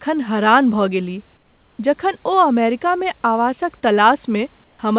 तखन हरान भऽ गेलीह जखन ओ अमेरिकामे आवासक तलासमे हमर